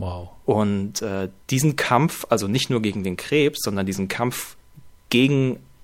Wow. Und äh, diesen Kampf, also nicht nur gegen den Krebs, sondern diesen Kampf gegen